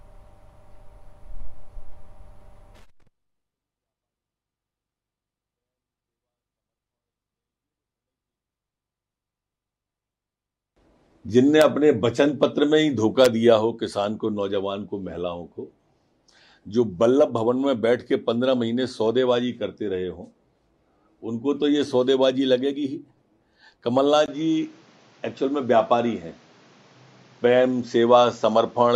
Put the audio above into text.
जिनने अपने वचन पत्र में ही धोखा दिया हो किसान को नौजवान को महिलाओं को जो बल्लभ भवन में बैठ के पंद्रह महीने सौदेबाजी करते रहे हों उनको तो ये सौदेबाजी लगेगी ही कमलनाथ जी एक्चुअल में व्यापारी हैं प्रेम सेवा समर्पण